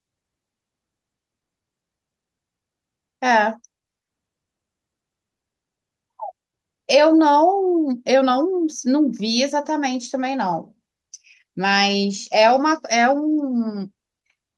É. Eu não, eu não, não vi exatamente também não. Mas é uma, é um.